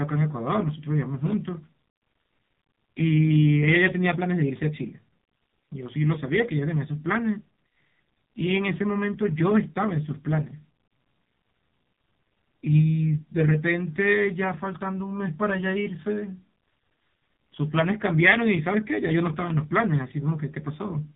acá en Ecuador, nosotros vivíamos juntos y ella ya tenía planes de irse a Chile. Yo sí lo sabía que ella tenía sus planes y en ese momento yo estaba en sus planes. Y de repente, ya faltando un mes para ya irse. sus planes cambiaron y ¿sabes qué? Ya yo no estaba en los planes, así como que, ¿qué pasó?